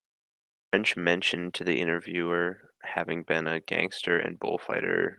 French mentioned to the interviewer having been a gangster and bullfighter